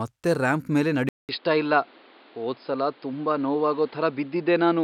ಮತ್ತೆ ರ್ಯಾಂಪ್ ಮೇಲ್ ನಡ್ಯೋಕ್ಕಿಷ್ಟ ಇಲ್ಲ. ಹೋದ್ಸಲ ತುಂಬಾ ನೋವಾಗೋ ಥರ ಬಿದ್ದಿದ್ದೆ ನಾನು..